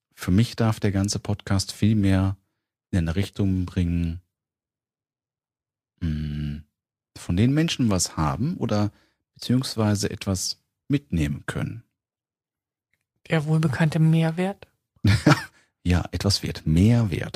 für mich darf der ganze Podcast viel mehr in eine Richtung bringen, hm, von den Menschen was haben oder beziehungsweise etwas mitnehmen können. Der wohlbekannte Mehrwert. ja, etwas wird mehr wert.